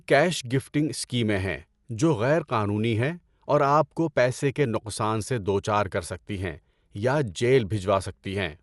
'Cash gifting' اسکیمیں ہیں جو غیر قانونی ہیں اور آپ کو پیسے کے نقصان سے دوچار کر سکتی ہیں یا جیل بھجوا سکتی ہیں۔